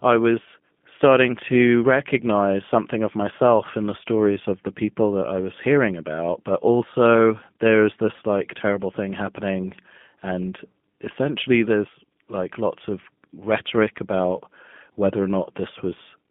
I was starting to recognize something of myself in the stories of the people that I was hearing about, but also there is this like terrible thing happening, and essentially there's like lots of rhetoric about whether or not this was